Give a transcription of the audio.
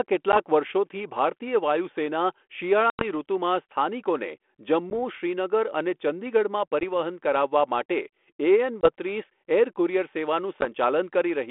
કેટલાક વર્ષોથી, ભારતીય વાયુસેના શિયાળાની ઋતુમાં સ્થાનિકોને જમ્મુ, શ્રીનગર અને ચંદીગઢમાં પરિવહન કરાવવા માટે એએન બત્રિસ એર કુરિયર સેવાનું સંચાલન કરી રહી